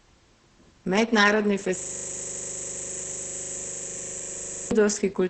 Mednarodni festival Judovski